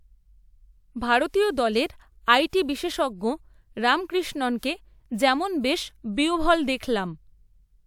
ভারতীয় দলের I T বিশেষজ্ঞ রামকৃষ্ণণকে যেমন বেশ বিহ্বল দেখলাম